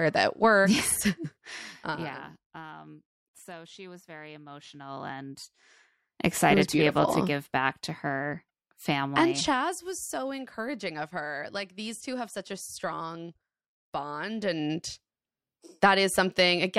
that works. um, yeah. Um, so she was very emotional and excited to be able to give back to her family. And Chaz was so encouraging of her. Like these two have such a strong bond and that is something again